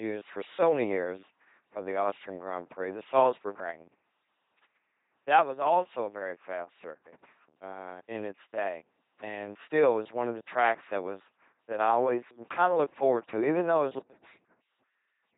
used for so many years for the Austrian Grand Prix, the Salzburg Ring. That was also a very fast circuit uh, in its day, and still was one of the tracks that was that I always kind of looked forward to, even though it was a little bit dangerous